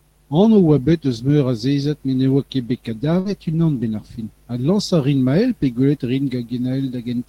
Anv a oa bet eus meur a zeiziad met ne oa ket bet kadarnaet unan a-benn ar fin, adlañsañ a rin Mael pe gwelet a rin gant Gwennael da gentañ